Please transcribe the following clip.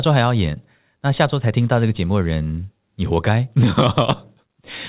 周还要演，那下周才听到这个节目的人，你活该，